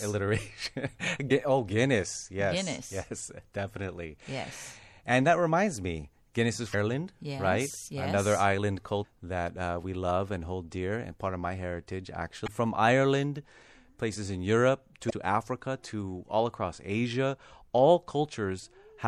some alliteration. Gu- oh, Guinness. Yes. Guinness. Yes, definitely. Yes. And that reminds me, Guinness is Ireland, yes, right? Yes. Another island culture that uh, we love and hold dear, and part of my heritage, actually. from Ireland, places in Europe, to to Africa, to all across Asia, all cultures